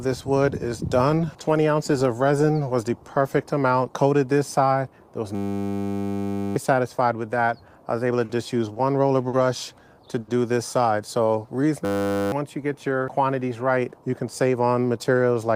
this wood is done. 20 ounces of resin was the perfect amount. Coated this side, there was satisfied with that. I was able to just use one roller brush to do this side. So reasonably, once you get your quantities right, you can save on materials like